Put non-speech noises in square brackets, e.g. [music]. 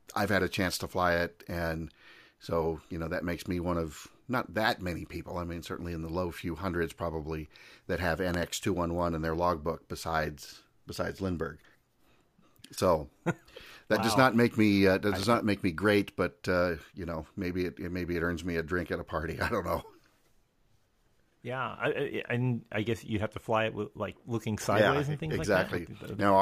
I've had a chance to fly it, and so you know that makes me one of not that many people. I mean, certainly in the low few hundreds probably that have NX two one one in their logbook besides besides Lindbergh. So [laughs] that wow. does not make me uh, that does I, not make me great, but uh, you know maybe it, maybe it earns me a drink at a party. [laughs] I don't know. Yeah, I, and I guess you have to fly it with, like looking sideways yeah, and things exactly. like that. Exactly. Now